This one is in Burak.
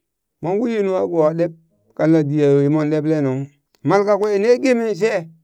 mon wi yu nuwako ɗeb kanladiyayo yimon ɗeɓle nung mal kakwe ne gemen she